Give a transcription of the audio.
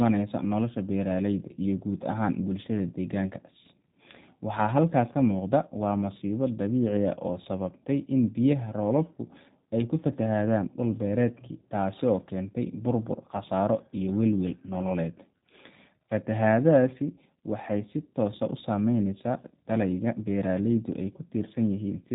taabaneysa nolosha beeraleyda iyo guud ahaan bulshada deegaankaas. Waxa halkaas ka muuqda waa masiibo dabiici ah oo sababtay in biyaha roobabku ay ku fatahaan dhul beereedkii, taasoo keentay burbur, khasaaro, iyo welwel nololeed. Fatahaaddaasi waxay si toos ah u saameyneysaa dalagyadii beeraleydu ay ku tiirsanaayeen,